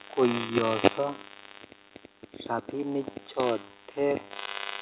asikoiyiso rabinik chotet